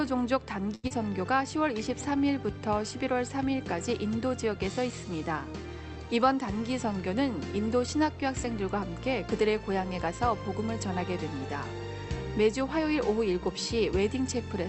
종족 단기 선교가 10월 23일부터 11월 3일까지 인도 지역에서 있습니다. 이번 단기 선교는 인도 신학교 학생들과 함께 그들의 고향에 가서 복음을 전하게 됩니다. 매주 화요일 오후 7시 웨딩 채플에서